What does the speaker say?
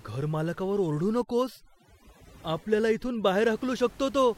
घरमालकावर ओरडू नकोस. आपल्याला इथून बाहेर हाकलू शकतो तो.